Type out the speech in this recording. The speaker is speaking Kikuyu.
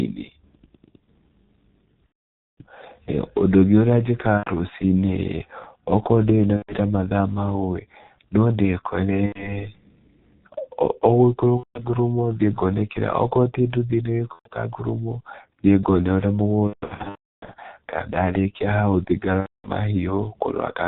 Ũndũ ũngĩ ũrĩa njĩkaga rũcinĩ-ĩ, okorwo ndũrĩ na wĩra mathaa mau-ĩ, no ndĩkore o gũikũrũka ngurumo thiĩ ngone kĩrĩa okorwo ti nduthi nĩ gũikũrũka ngurumo thiĩ ngone ũrĩa mũgũnda ũhana kana ndarĩkia hau thiĩ ngarore mahiũ, kũrora kana